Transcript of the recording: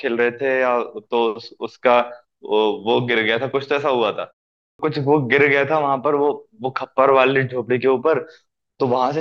खेल रहे थे या तो उस, उसका वो, वो गिर गया था कुछ तो ऐसा हुआ था तो कुछ वो गिर गया था वहां पर वो वो खप्पर वाली झोपड़ी के ऊपर तो वहां से